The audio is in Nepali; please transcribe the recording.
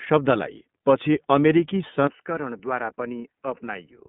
शब्दलाई पछि अमेरिकी संस्करणद्वारा पनि अपनाइयो।